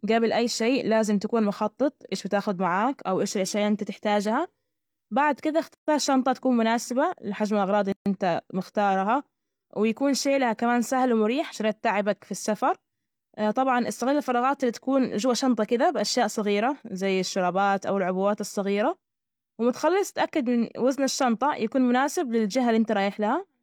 جبل أي شي، لازم تكون مخطط إيش بتاخد معاك؟ أو إيش الأشياء اللي أنت تحتاجها؟، بعد كده، إختار شنطة تكون مناسبة لحجم الأغراض ال أنت مختارها، ويكون شيلها كمان سهل ومريح، عشان لا تتعبك في السفر. طبعا استغل الفراغات اللي تكون جوا الشنطة كده بأشياء صغيرة زي الشربات أو العبوات الصغيرة، وبتخلص تأكد من وزن الشنطة يكون مناسب للجهة اللي أنت رايح لها